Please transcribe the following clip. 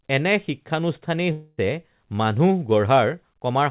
এনে শিক্ষানুষ্ঠানেই মানুহ গঢ়াৰ কমাৰশাল